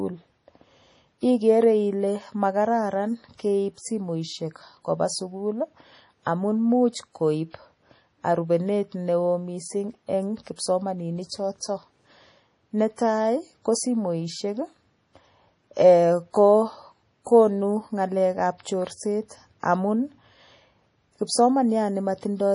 igere ile makaratan keip simoiahek koba sukul amun muuch koip arubonet neo mising eng kipsomaninik choto netai ko simoishek ko konu ng'alek ap chorset amun kipsomaniat nimatindoi